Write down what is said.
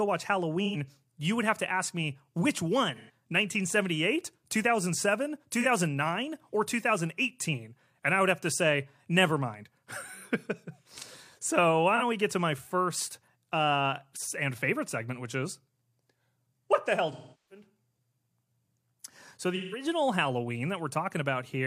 watch Halloween? You would have to ask me which one, 1978, 2007, 2009, or 2018, and I would have to say never mind. so why don't we get to my first uh, and favorite segment, which is what the hell So the original Halloween that we're talking about here,